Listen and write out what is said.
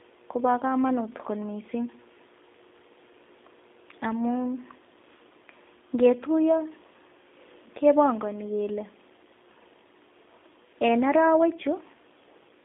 kobo komonut kot missing amun ngetuiyo kebongoni kele en arowek chu